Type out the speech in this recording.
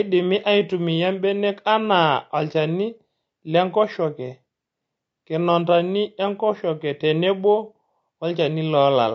Keidimi aitumiya mbenek anaa olchani lenkoshoke, kinonandani enkoshoke tenebo olchni loolala.